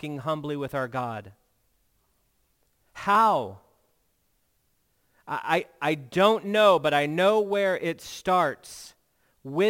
humbly with our God? How? I, I don't know, but I know where it starts with